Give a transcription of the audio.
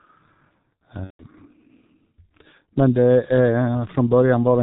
Men det fra början var det